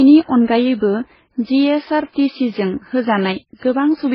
बिनि अनगायैबो, G S R T सीजों होजानाय गोबां